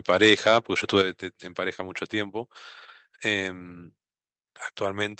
pareja, porque yo estuve de- en pareja mucho tiempo. Em, actualmente,